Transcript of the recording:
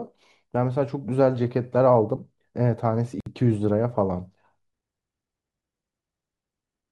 Ben mesela çok güzel ceketler aldım. Ee, tanesi 200 liraya falan.